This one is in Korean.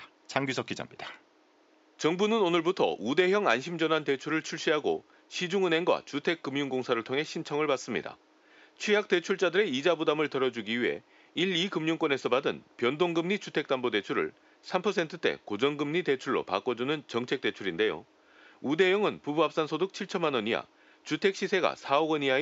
장규석 기자입니다. 정부는 오늘부터 우대형 안심전환 대출을 출시하고 시중은행과 주택금융공사를 통해 신청을 받습니다. 취약 대출자들의 이자 부담을 덜어주기 위해 1, 2금융권에서 받은 변동금리 주택담보대출을 3%대 고정금리 대출로 바꿔주는 정책 대출인데요. 우대형은 부부 합산 소득 7천만 원 이하, 주택 시세가 4억 원 이하인